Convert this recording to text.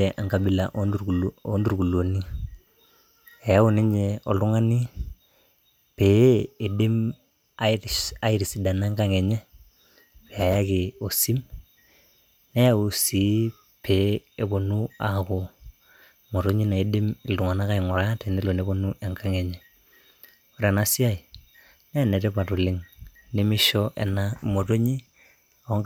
enkabila o nturkuluni eeu ninye oltung'ani pee idim aitiss aitisidana enkang' enye, keyaki osim, neyau sii pee eponu aaku motonyik naidim iltung'anak aing'ura tenelo neponu enkang' enye. Ore ena siai naa enetipat oleng' nemisho ena motonyik o